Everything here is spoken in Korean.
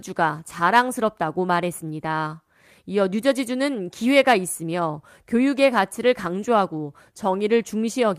뉴저지주가 자랑스럽다고 말했습니다. 이어 뉴저지주는 기회가 있으며 교육의 가치를 강조하고 정의를 중시